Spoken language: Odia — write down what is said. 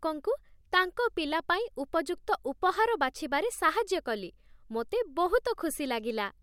ଗ୍ରାହକଙ୍କୁ ତାଙ୍କ ପିଲା ପାଇଁ ଉପଯୁକ୍ତ ଉପହାର ବାଛିବାରେ ସାହାଯ୍ୟ କଲି, ମୋତେ ବହୁତ ଖୁସି ଲାଗିଲା।